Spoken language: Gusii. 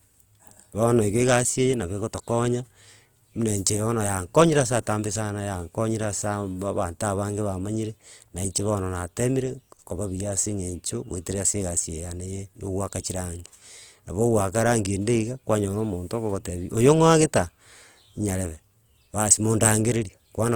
bono iga egasi eye nabo egotokonya, muna inche bono yankonyire ase atambe sana yankonyire ase amba abanto abange bamanyire, na inche bono natemire, koba buya ase eng'encho goetera ase egasi eye yane ye ya ogwaka chirangi. Nabo ogwaaka rangi ende iga, kwanyora omonto okogotebi oyo ng'o oagete aa, nyarebe, bas mondagereri